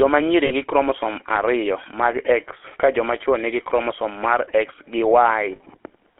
Jomanyiri nigi kromosom ariyo mag X ka jomachuo nigi kromosom mar X gi Y